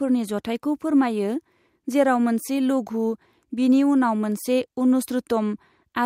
जथायखौ फोरमायो, जेराव मोनसे लघु, बिनि उनाव मोनसे अनुश्रुतम